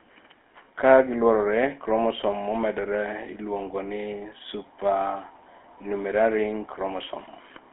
ka giluorore, chromosome momedore iluongo ni supernumeraryring chromosome